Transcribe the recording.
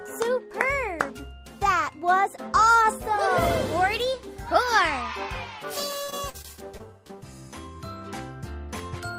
was awesome! 44!